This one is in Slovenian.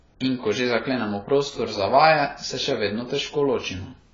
In ko že zaklenemo prostor za vaje, se še vedno težko ločimo.